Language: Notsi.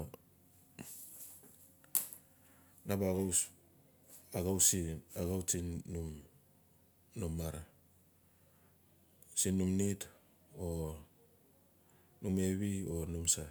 axau tsi, num mara siin nhum need o num hevi o num sa